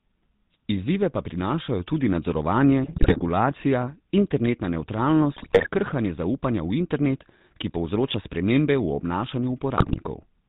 Izzive pa prinašajo tudi nadzorovanje, regulacija, internetna nevtralnost ter krhanje zaupanja v internet, ki povzroča spremembe v obnašanju uporabnikov.